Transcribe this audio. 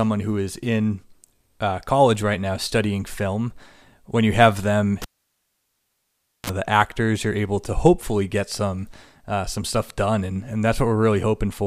someone who is in uh, college right now studying film. When you have them of the actors, you're able to hopefully get some uh, some stuff done, and, and that's what we're really hoping